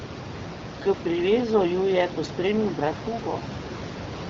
K privezu ju je pospremil brat Hugo.